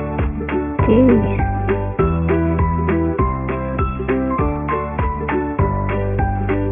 Okay.